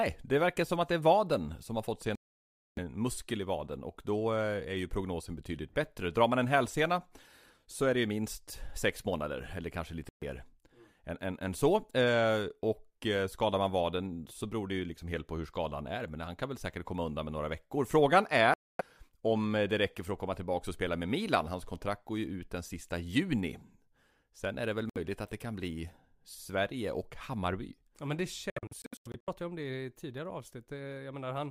Nej, det verkar som att det är vaden som har fått sig en en muskel i vaden och då eh, är ju prognosen betydligt bättre. Drar man en hälsena så är det ju minst sex månader eller kanske lite mer mm. än, än, än så. och Eh, skadar man vaden så beror det ju liksom helt på hur skadan är. Men han kan väl säkert komma undan med några veckor. Frågan är om eh, det räcker för att komma tillbaka och spela med Milan. Hans kontrakt går ju ut den sista juni. Sen är det väl möjligt att det kan bli Sverige och Hammarby. Ja men det känns ju så. Vi pratade om det i tidigare avsnitt. Eh, jag menar han